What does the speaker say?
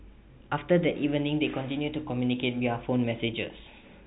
after that evening they continued to communicate via phone messages